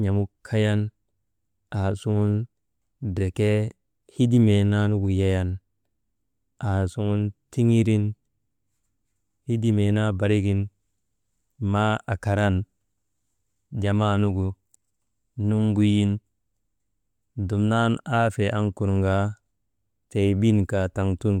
n̰amuk kayan, aasuŋun ndrekee hedimee naanugu yayan, aasuŋun tiŋirin hedimee naa barigin maa akaran, jamaanugu nuŋguyin dumnan aafee an kurŋaa, teybin kaa taŋtun